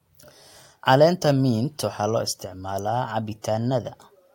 Caleenta mint waxaa loo isticmaalaa cabitaannada.